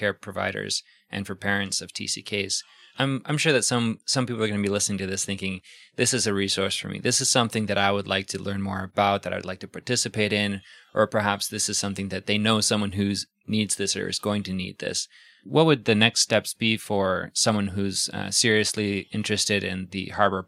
care providers and for parents of TCKs. I'm I'm sure that some some people are going to be listening to this thinking this is a resource for me. This is something that I would like to learn more about, that I'd like to participate in, or perhaps this is something that they know someone who needs this or is going to need this. What would the next steps be for someone who's uh, seriously interested in the Harbor